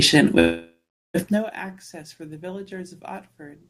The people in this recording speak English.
station, with no access for the villagers of Otford.